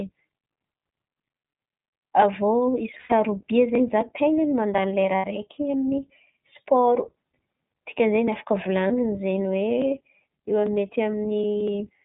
Aviô isaka robia zen̈y za ten̈a ny mandany lera araiky amin'ny sipôro. Dikany zen̈y afaka volan̈iny zen̈y oe iô mety amin'ny